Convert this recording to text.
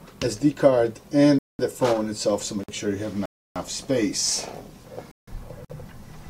SD card and the phone itself, so make sure you have enough space.